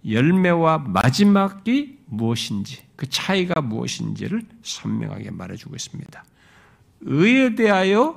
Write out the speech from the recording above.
열매와 마지막이 무엇인지 그 차이가 무엇인지를 선명하게 말해주고 있습니다. 의에 대하여